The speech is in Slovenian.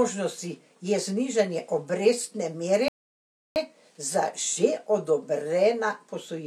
možnosti je znižanje obrestne mere za že odobrena posojila.